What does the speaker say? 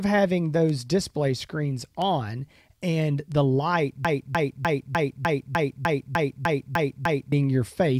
having those display screens on and the light your face,